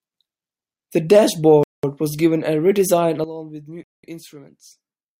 The dashboard was given a redesign along with new instruments.